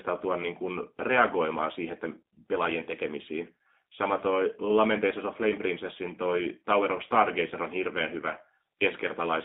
valmistautua niin kuin, reagoimaan siihen, että pelaajien tekemisiin. Sama toi Lamentations of Flame Princessin toi Tower of Stargazer on hirveän hyvä ensikertalaisen